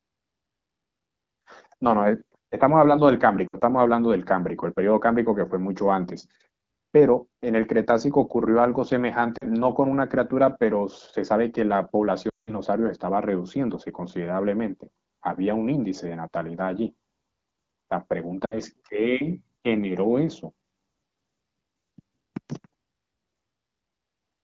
No, no, estamos hablando del Cámbrico, estamos hablando del Cámbrico, el periodo Cámbrico que fue mucho antes. Pero en el Cretácico ocurrió algo semejante, no con una criatura, pero se sabe que la población dinosaurios estaba reduciéndose considerablemente. Había un índice de natalidad allí. La pregunta es, ¿qué generó eso?